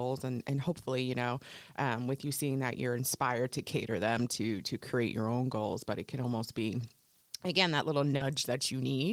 goals and and hopefully you know um, with you seeing that you're inspired to cater them to to create your own goals, but it can almost be again that little nudge that you need